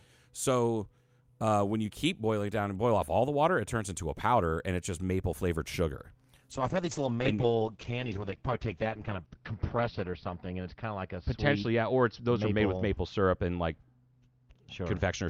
So uh, when you keep boiling down and boil off all the water, it turns into a powder, and it's just maple flavored sugar. So I've had these little maple and, candies where they probably take that and kind of compress it or something, and it's kind of like a potentially yeah, or it's those maple. are made with maple syrup and like sure. confectioner